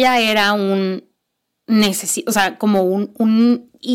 ya era un necesito, o sea, como un, un